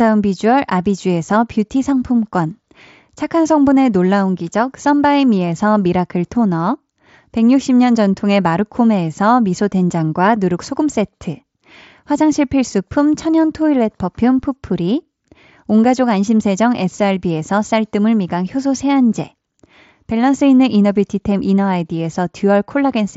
비주얼 아비주에서 뷰티 상품권, 착한 성분의 놀라운 기적 썬바이미에서 미라클 토너, 160년 전통의 마르코메에서 미소 된장과 누룩 소금 세트, 화장실 필수품 천연 토일렛 퍼퓸 푸풀이 온가족 안심세정 SRB에서 쌀뜨물 미강 효소 세안제 밸런스 있는 이너뷰티템 이너아이디에서 듀얼 콜라겐